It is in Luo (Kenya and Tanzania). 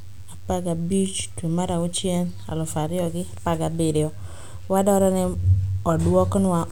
15/6/17: "Wadwaro ni odwoknwa